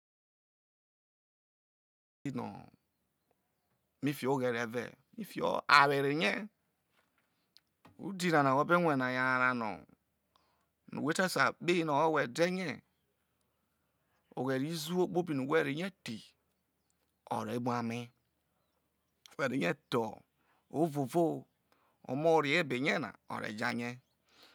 no fiki oghere ve fiki awere rie udi na no whe be ive na yo arao no no whe te sai kpei or whe de rie oghere izuwo kpobi no whe rehie ro the o re mu ame whe te rehie the ovovo omo ore ebene na o re jane,